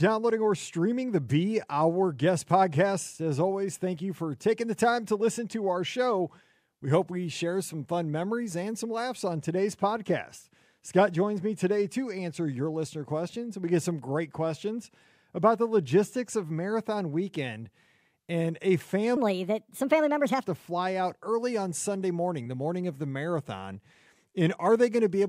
downloading or streaming the Be Our Guest podcast. As always, thank you for taking the time to listen to our show. We hope we share some fun memories and some laughs on today's podcast. Scott joins me today to answer your listener questions, we get some great questions about the logistics of marathon weekend and a family that some family members have to fly out early on Sunday morning, the morning of the marathon. And are they going to be able